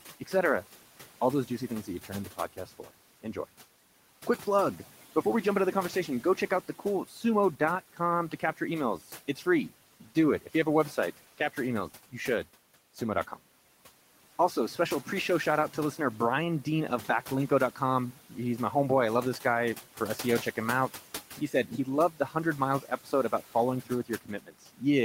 etc all those juicy things that you turn in the podcast for. Enjoy. Quick plug. Before we jump into the conversation, go check out the cool sumo.com to capture emails. It's free. Do it. If you have a website, capture emails. You should. Sumo.com. Also, special pre show shout out to listener Brian Dean of backlinko.com. He's my homeboy. I love this guy for SEO. Check him out. He said he loved the 100 Miles episode about following through with your commitments. Yeah,